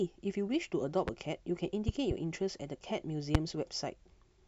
if you wish to adopt a cat you can indicate your interest at the Cat Museum's website